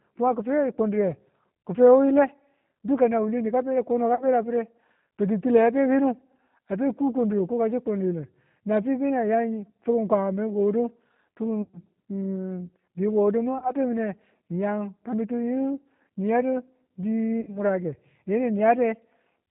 kifibe kundile kifibe wire, kanan wuwule hiye ka bedafire batitiyu abe abeku kundidu ko kasi kun dilan nanfi bena yan fi̱kim kwambe wuwudi bi wuwudiin ba bemine niyan kambitu wu ni yadudi wurake yun ni yade